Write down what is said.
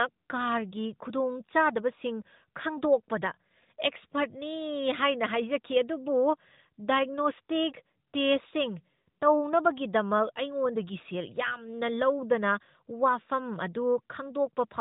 ꯀꯥꯔꯒꯤ ꯈꯨꯗꯣꯡꯆꯥꯗꯕꯁꯤꯡ ꯈꯪꯗꯣꯛꯄꯗ ꯑꯦꯛꯁꯄꯔꯠꯅꯤ ꯍꯥꯏꯅ ꯍꯥꯏꯖꯈꯤ ꯑꯗꯨꯕꯨ 'ꯗꯥꯏꯒꯅꯣꯁ꯭ꯇꯤꯛ ꯇꯦꯁꯠꯁꯤꯡ" ꯇꯧꯅꯕꯒꯤꯗꯃꯛ ꯑꯩꯉꯣꯟꯗꯒꯤ ꯁꯦꯜ ꯌꯥꯝꯅ ꯂꯧꯗꯅ ꯋꯥꯐꯝ ꯑꯗꯨ ꯈꯪꯗꯣꯛꯄ